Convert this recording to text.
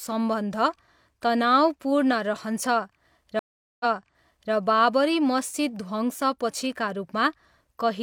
सम्बन्ध तनावपूर्ण रहन्छ र बाबरी मस्जिद ध्वंस पछिका रूपमा